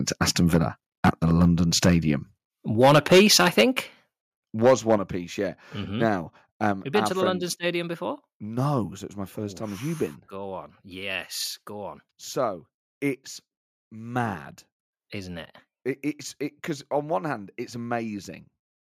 Aston Villa at the London Stadium. One apiece, I think. Was one apiece, yeah. Mm-hmm. Now, um, you been to the friend... London Stadium before? No, so was my first time. Have you been? Go on. Yes, go on. So it's mad, isn't it? it it's it because on one hand it's amazing.